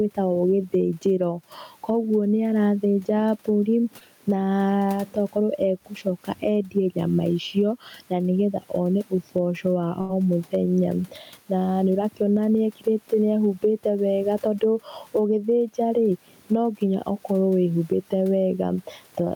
gwĩtagwo gĩthĩnjĩro, koguo nĩ arathĩnja mbũri, na toakorwo egũcoka endie nyama icio na nĩgetha one ũboco wa o mũthenya. Na nĩ ũrakĩona nĩ ehumbĩte wega, tondũ ũgĩthĩnja-rĩ, no ngĩnya ũkorwo wĩhumbĩte wega